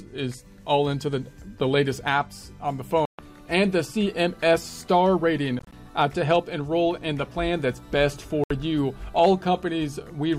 is all into the the latest apps on the phone and the CMS star rating uh, to help enroll in the plan that's best for you. All companies we